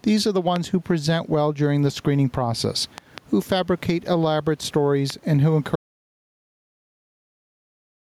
These are the ones who present well during the screening process, who fabricate elaborate stories, and who encourage due